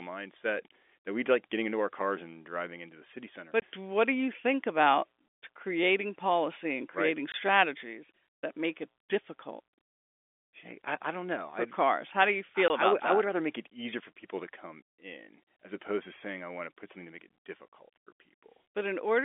mindset that we like getting into our cars and driving into the city center. But what do you think about creating policy and creating right. strategies that make it difficult? Hey, I, I, don't know. For I'd, cars, how do you feel about I, I, would, I would rather make it easier for people to come in as opposed to saying I want to put something to make it difficult for people. But in order